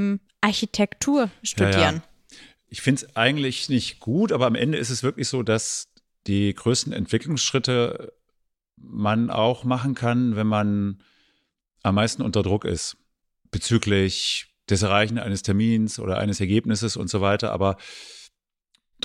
Architektur studieren. Ja, ja. Ich finde es eigentlich nicht gut, aber am Ende ist es wirklich so, dass die größten Entwicklungsschritte man auch machen kann, wenn man am meisten unter Druck ist bezüglich des Erreichen eines Termins oder eines Ergebnisses und so weiter. Aber